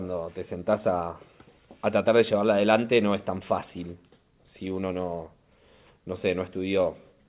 cuando te sentás a, a tratar de llevarla adelante no es tan fácil si uno no, no sé, no estudió